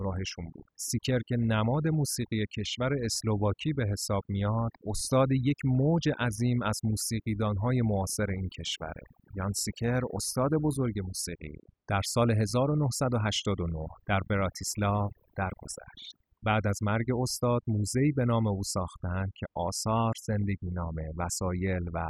همراهشون بود. سیکر که نماد موسیقی کشور اسلوواکی به حساب میاد، استاد یک موج عظیم از موسیقیدانهای معاصر این کشوره. یان سیکر استاد بزرگ موسیقی در سال 1989 در براتیسلاو درگذشت. بعد از مرگ استاد موزهی به نام او ساختند که آثار، زندگی نامه، وسایل و